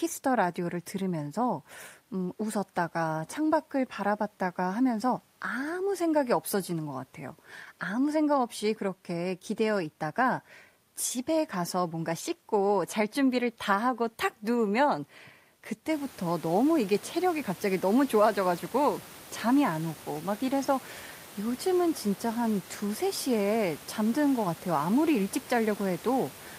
키스터 라디오를 들으면서, 음, 웃었다가, 창밖을 바라봤다가 하면서 아무 생각이 없어지는 것 같아요. 아무 생각 없이 그렇게 기대어 있다가 집에 가서 뭔가 씻고 잘 준비를 다 하고 탁 누우면 그때부터 너무 이게 체력이 갑자기 너무 좋아져가지고 잠이 안 오고 막 이래서 요즘은 진짜 한 2, 3시에 잠드는 것 같아요. 아무리 일찍 자려고 해도